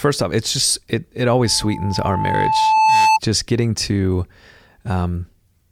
first off, it's just, it, it always sweetens our marriage. Like, just getting to, um,